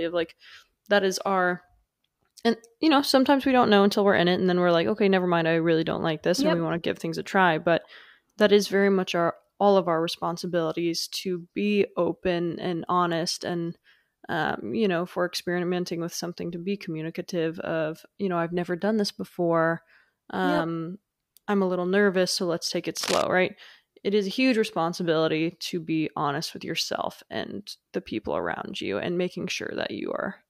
of like, that is our and you know, sometimes we don't know until we're in it and then we're like, okay, never mind, I really don't like this yep. and we want to give things a try, but that is very much our all of our responsibilities to be open and honest and um, you know, if we're experimenting with something to be communicative of, you know, I've never done this before. Um, yep. I'm a little nervous, so let's take it slow, right? It is a huge responsibility to be honest with yourself and the people around you and making sure that you are